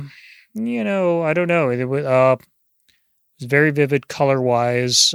you know, I don't know. It uh, was uh, very vivid color wise.